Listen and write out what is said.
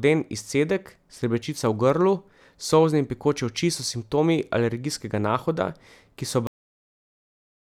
voden izcedek, srbečica v grlu, solzne in pekoče oči so simptomi alergijskega nahoda, ki so